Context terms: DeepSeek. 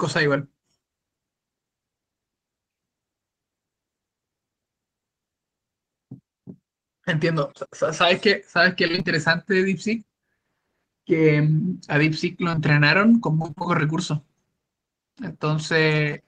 cosas igual. Entiendo. Sa- sa- ¿Sabes qué? ¿Sabes qué es lo interesante de DeepSeek? que mm, a Deep lo entrenaron con muy pocos recursos. Entonces,